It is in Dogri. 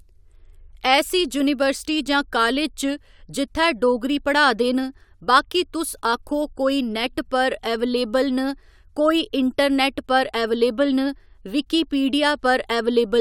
ऐसी यूनिवर्सिटी जां कालेज च जित्थै डोगरी पढ़ा दे न बाकि तुस आक्खो कोई नेट पर एवेलएबल न कोई इंटरनेट पर एवेलबल न विकीपीडिया पर एवलबल